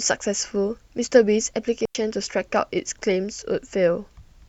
successful Mister Wee's application to strike out its claims would fail